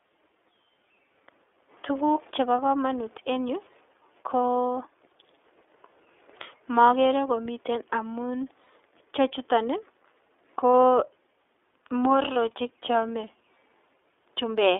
Tuguk chebo komonut en yu koo komokere komiten amun chechuton ko mororochik cheome chumbek